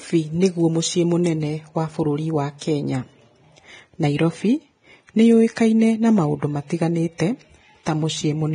nĩguo mũciĩ mũnene wa bũrũri wa Kenya. Nairobi nĩyũĩkaine ta mũciĩ